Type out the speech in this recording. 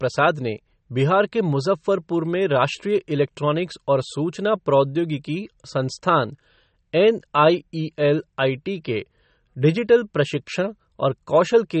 प्रसाद ने बिहार के मुज़फ़्फ़रपुर में राष्ट्रीय इलेक्ट्रॉनिक्स और सूचना प्रौद्योगिकी संस्थान एनआईईएलआईटी के डिजिटल प्रशिक्षण और कौशल